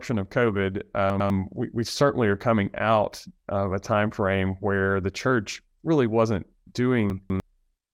of COVID, um, we, we, certainly are coming out of a time frame where the church really wasn't doing